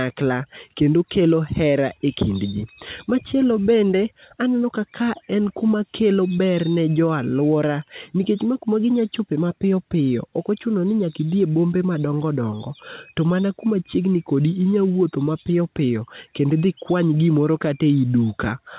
kanyakla, kendo kelo hera e kind ji. Machielo bende, aneno ka ka en kuma kelo ber ne jo alwora, nikech ma kuma ginyalo chope mapiyopiyo. Ok ochuno ni nyaka idhi e bombe madongo dongo. To mana kuma chiegni kodi, inyalo wuotho mapiyopiyo, kendo idhi ikwany kata gimoro kata e duka